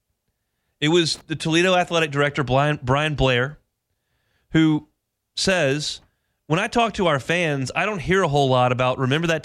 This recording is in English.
It was the Toledo athletic director, Bryan Blair, who says, When I talk to our fans, I don't hear a whole lot about remember that